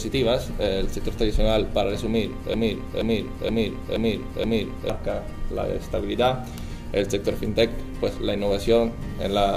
positivas. Eh, el sector tradicional, para resumir, marca, la estabilidad el sector fintech, pues la innovación en